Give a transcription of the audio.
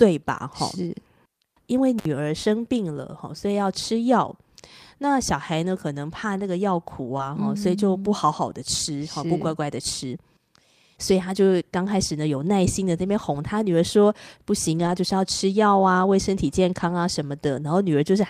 岁吧，哈，是因为女儿生病了，哈，所以要吃药。那小孩呢，可能怕那个药苦啊，哈，所以就不好好的吃，哈，不乖乖的吃。所以他就是刚开始呢，有耐心的那边哄他女儿说：“不行啊，就是要吃药啊，为身体健康啊什么的。”然后女儿就是